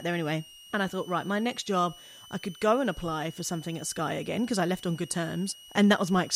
there anyway. And I thought, right, my next job, I could go and apply for something at Sky again because I left on good terms. And that was my